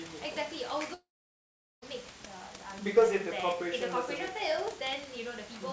exactly although make the argument that if the corporation fails then you know the people